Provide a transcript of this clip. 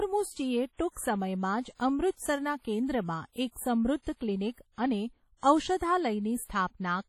હોરમુસજીએ ટૂંક સમયમાં જ અમૃતસરના કેન્દ્રમાં એક સમૃદ્ધ ક્લિનિક અને ઔષધાલયની સ્થાપના